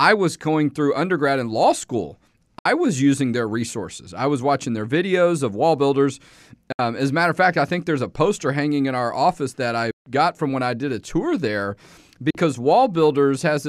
I was going through undergrad and law school, I was using their resources. I was watching their videos of wall builders. Um, as a matter of fact, I think there's a poster hanging in our office that I got from when I did a tour there because Wall Builders has